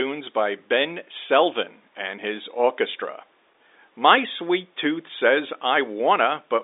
tunes by Ben Selvin and his orchestra. My sweet tooth says I wanna, but